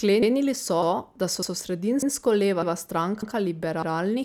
Sklenili so, da so sredinsko leva stranka liberalnih